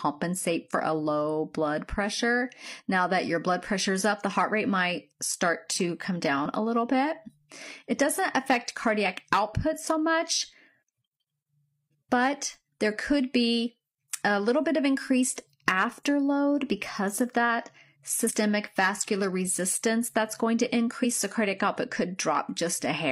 compensate for a low blood pressure. Now that your blood pressure's up, the heart rate might start to come down a little bit. It doesn't affect cardiac output so much, but there could be a little bit of increased afterload because of that systemic vascular resistance that's going to increase. So cardiac output could drop just a